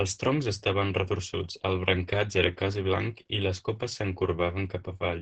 Els troncs estaven retorçuts; el brancatge era quasi blanc i les copes s'encorbaven cap avall.